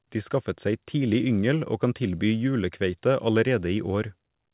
De skaffet seg tidlig yngel og kan tilby julekveite allerede i år.